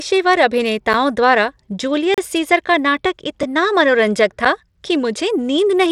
पेशेवर अभिनेताओं द्वारा जूलियस सीज़र का नाटक इतना मनोरंजक था कि मुझे नींद नहीं